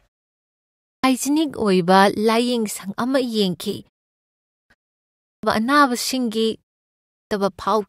ꯑꯟꯍꯥꯢꯖꯤꯅꯤꯛ ꯑꯣꯢꯕ ꯂꯥꯢꯌꯦꯡꯁꯪ ꯑꯃ ꯌꯦꯡꯈꯤ ꯑꯅꯥꯕꯁꯤꯡꯒꯤ ꯅꯨꯡꯉꯥꯢꯇꯕ ꯐꯥꯎꯈꯤ꯫